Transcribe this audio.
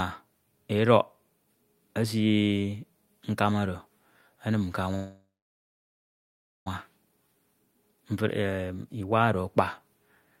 edọk esi nkam oro enim k’anwa, em iwa oro akpa.